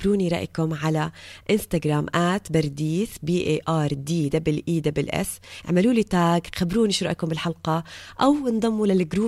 وخبروني رأيكم على انستغرام آت برديس بي اي ار دي دبل اي دبل اس اعملوا لي تاج خبروني شو رأيكم بالحلقة أو انضموا للجروب